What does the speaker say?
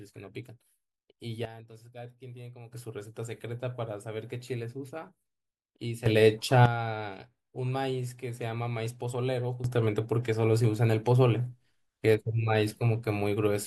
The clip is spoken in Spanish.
chiles que no pican. Y ya entonces cada quien tiene como que su receta secreta para saber qué chiles usa y se le echa un maíz que se llama maíz pozolero, justamente porque solo se usa en el pozole, que es un maíz como que muy grueso